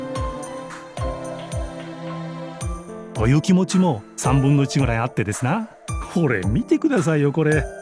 という気持ちも3分の1ぐらいあってですなこれ見てくださいよこれ。